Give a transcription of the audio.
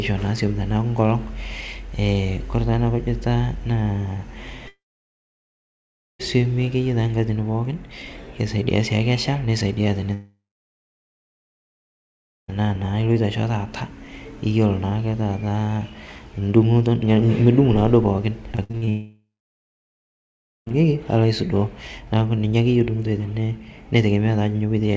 peishoo naa suom tanaaku nkolong' kore taa ana kujita naa suomii tankatitin pookin, keisaidia siake echal neisaidia tanaa naa iloito aisho taata iyolo naake taata ndung'oto kodung' mudung' naado pookin lakini nadung'ekii aloo aisudoo naaku ninye akeye edung'utoi tenee neitegemea taa ajo nyo epoitoi